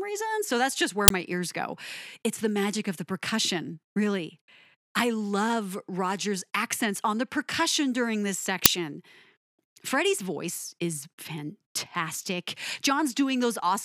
reason, so that's just where my ears go. It's the magic of the percussion, really. I love Roger's accents on the percussion during this section. Freddie's voice is fantastic fantastic. John's doing those awesome